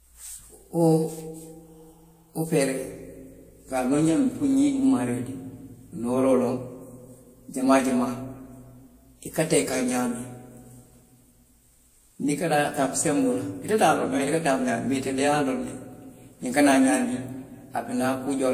Wo wo feeree, i ka a loŋ ñaamiŋ puru ñiŋ mu n maario le ti, nooroo loŋ jamaa jamaa, i ka taa i kaŋ ñaamiŋ, niŋ i ka taa kaŋ senboo le la, ite te a loŋ na i ka taa kaŋ ñaamiŋ mee itelu ye a loŋ ne ñiŋ ka naa ñaamiŋ, a bi naa kuu jawoo